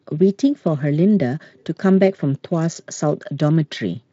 waiting for Herlinda to come back from Tuas South a Dormitory